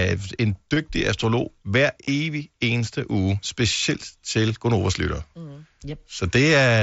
en dygtig astrolog hver evig eneste uge, specielt til Gunovas lyttere. Mm. Yep. Så det er,